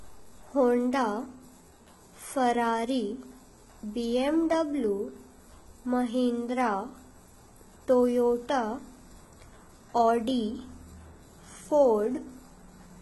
Honda, Ferrari, BMW, Mahindra, Toyota, Audi, Ford,